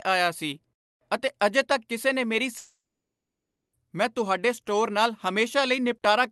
ਆਇਆ ਸੀ ਅਤੇ ਅਜੇ ਤੱਕ ਕਿਸੇ ਨੇ ਮੇਰੀ ਮੈਂ ਤੁਹਾਡੇ ਸਟੋਰ ਨਾਲ ਹਮੇਸ਼ਾ ਲਈ ਨਿਪਟਾਰਾ